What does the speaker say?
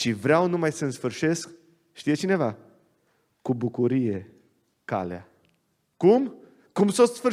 ci vreau numai să-mi sfârșesc, știe cineva, cu bucurie calea. Cum? Cum să o